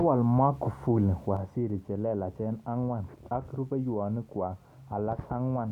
Kawal Magufjli waziri chelelach angwan ak rupehwokik alak angwan.